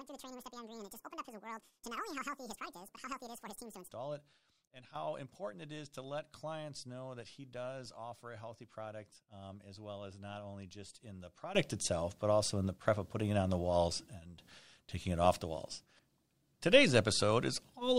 went through the training with Step Beyond Green and it just opened up his world to not only how healthy his product is, but how healthy it is for his teams to install it and how important it is to let clients know that he does offer a healthy product, um, as well as not only just in the product itself, but also in the prep of putting it on the walls and taking it off the walls. Today's episode is all